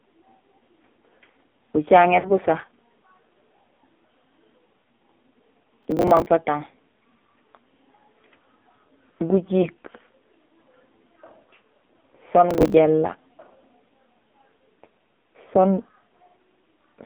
bucaŋéén busa, bumampatang, gujiik, soon gujééla, soon